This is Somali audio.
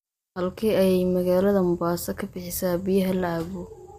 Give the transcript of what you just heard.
Halkee ayay magaalada Mombasa ka bixisaa biyaha la cabbo?